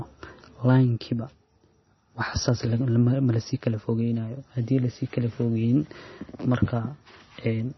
la inkiiba ma xasaas la lama malasi kale fogeeynaayo. Hadii la sii kale fugeyn markaa een